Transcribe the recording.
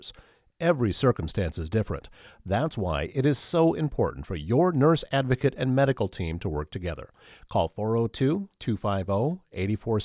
Every circumstance is different. That's why it is so important for your nurse advocate and medical team to work together. Call 402 250